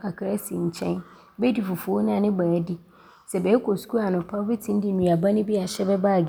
ne bi asi nkyɛn. Bɛdi fufuo no a ne bɛaadi. Sɛ bɛɛkɔ sukuu anɔpa so a, wobɛtim de nnuaba ne bi aahyɛ bɛ baage